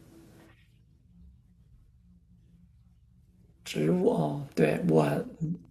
植物哦，对我，